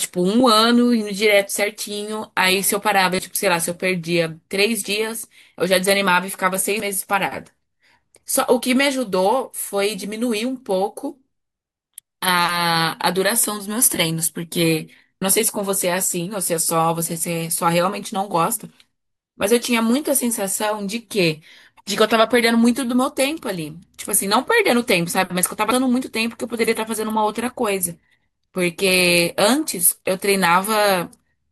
tipo, um ano indo direto certinho. Aí se eu parava, tipo, sei lá, se eu perdia três dias, eu já desanimava e ficava seis meses parada. Só, o que me ajudou foi diminuir um pouco. a, a duração dos meus treinos, porque não sei se com você é assim, ou se é só, você se- só realmente não gosta, mas eu tinha muita sensação de que, de que eu tava perdendo muito do meu tempo ali. Tipo assim, não perdendo tempo, sabe? Mas que eu tava gastando muito tempo que eu poderia estar fazendo uma outra coisa. Porque antes eu treinava